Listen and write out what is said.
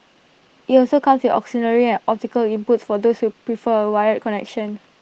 IT also comes with auxiliary and optical inputs for those who prefer A wired connection